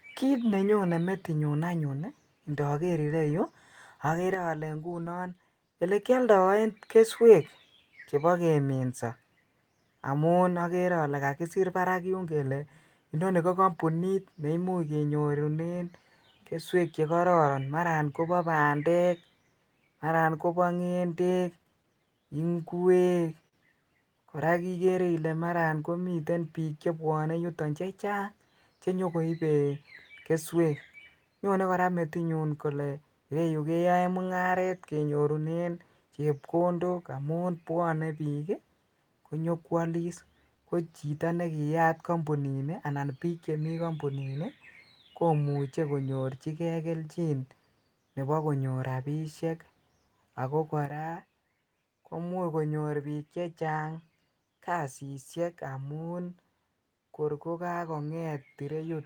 Kiit nenyone metinyun anyun ndoker ireyu okere olee ng'unon elekioldoen keswek chebo keminso amun okere olee kakisir barak yuun kelee inonii ko kombunit neimuch kenyorunen keswek chekororon maran kobo bandek, Maran kobo ng'endek, ing'wek, korak ikere ilee Maran komiten biik chebwone yuton chechang chenyokoibe keswek, nyone kora metinyun kole ireyu keyoen mung'aret kenyorunen chepkondok amun bwone biik konyokwolis ko chito nekiyat kombunini anan biik chemii kombunini komuche konyorchike kelchin nebokonyor rabishek ak ko kora komuch konyor biik chechang kasisyek amun kor ko kakong'et ireyuton